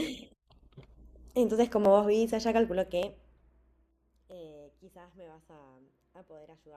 Entonces, como vos viste, ya calculo que eh, quizás me vas a, a poder ayudar